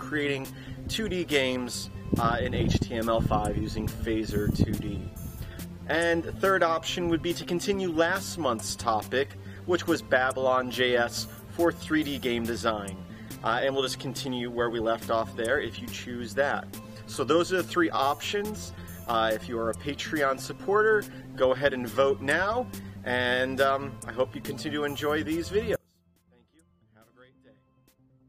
creating 2D games uh, in HTML5 using Phaser 2D. And third option would be to continue last month's topic, which was Babylon JS for 3D game design. Uh, and we'll just continue where we left off there if you choose that. So those are the three options. Uh, if you are a Patreon supporter, go ahead and vote now. And um, I hope you continue to enjoy these videos.